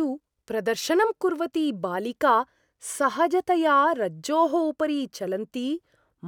प्रदर्शनं कुर्वती बालिका सहजतया रज्जोः उपरि चलन्ती